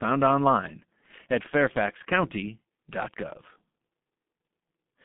found online at fairfaxcounty.gov.